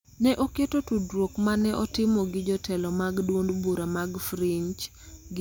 ne oketo tudruok ma ne otimo gi jotelo mag duond bura mag fringe gi